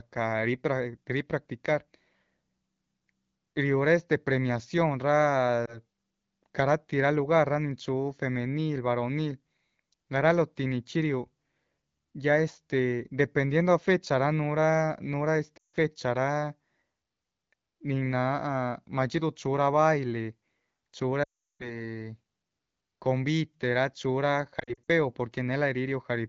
rahca ríh practicar riúhra este premiaciónra. garatihraa lugar nin chúhu femenil varonil, garaltih nichxí riúh, ya este dependiendo fecharaa núhurah, núhurah este fecharaa nin náha madxíduh chuhuraa baile, chúhurah. conviteraa chuhurah jaripeo porque néhe laha yih ríh riurah